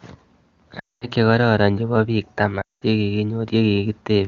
Ng'alek chekororon chepo pik taman che kikinor ye kikitepee